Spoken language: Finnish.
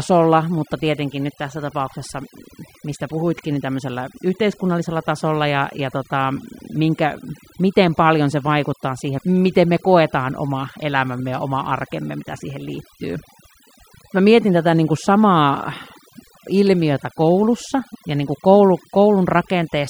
tasolla, mutta tietenkin nyt tässä tapauksessa, mistä puhuitkin, niin tämmöisellä yhteiskunnallisella tasolla ja, ja tota, minkä, miten paljon se vaikuttaa siihen, miten me koetaan oma elämämme ja oma arkemme, mitä siihen liittyy. Mä mietin tätä niin kuin samaa ilmiötä koulussa ja niin kuin koulu, koulun rakenteessa